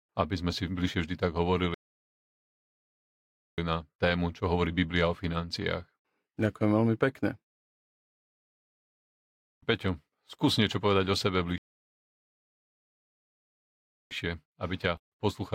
aby sme si bližšie vždy tak hovorili na tému, čo hovorí Biblia o financiách. Ďakujem veľmi pekne. Peťo, skús niečo povedať o sebe bližšie, aby ťa poslucháči